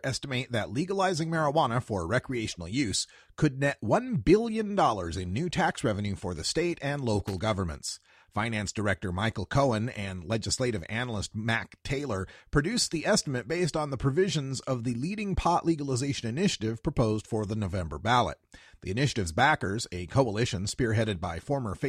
estimate that legalizing marijuana for recreational use could net $1 billion in new tax revenue for the state and local governments. Finance Director Michael Cohen and legislative analyst Mac Taylor produced the estimate based on the provisions of the leading pot legalization initiative proposed for the November ballot. The initiative's backers, a coalition spearheaded by former